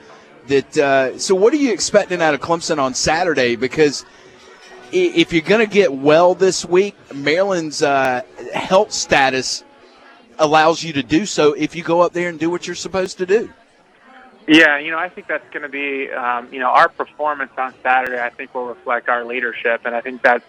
That uh, so, what are you expecting out of Clemson on Saturday? Because if you're going to get well this week, Maryland's uh, health status allows you to do so if you go up there and do what you're supposed to do. Yeah, you know, I think that's going to be, um, you know, our performance on Saturday. I think will reflect our leadership, and I think that,